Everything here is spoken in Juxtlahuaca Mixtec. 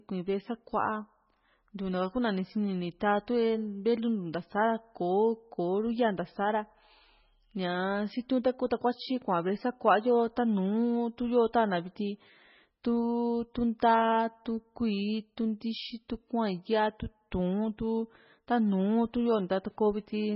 ve´e sakua ntiuu kuna ni sini ni taa tu´e velu ntiu ntasa ra kò´o kò´o ru ya ntasa´a ra ñaa sítiu taku takuatyi kua ve´e sakua yo ta nu´u tu yo ta´na viti tu tu ntaa tu kuíí tu ndi´xi tu kua´n ya´a tu tuun tu tanu tu´yo ntakoo viti